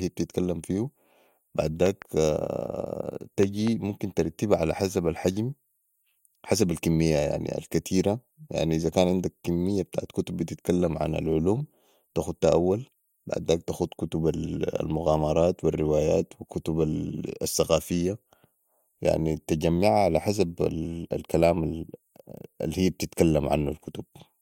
هي بتتكلم فيهو بعداك تجي ممكن ترتبا على حسب الحجم حسب الكمية الكتيره يعني اذا كان عندك كميه بتاعت كتب بتتكلم عن العلوم تختها اول بعداك تخت كتب المغامرات والرويات وكتب الثقافية يعني تجمعا علي حسب الكلام الي هي بتتكلم عنو الكتب